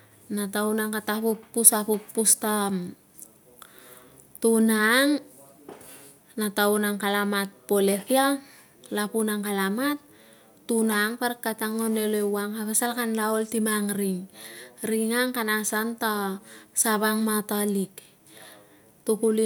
na taun ang kata apupus, apupus ta tuna ang na taun ang kala mat polek ia, lapun ang kala mat, tuna ang parik ang, parik kata nguan ol ewang, ka pasal kanla ol ti mang ring. Ring ang kana asan ta savangmatalik. Tukulina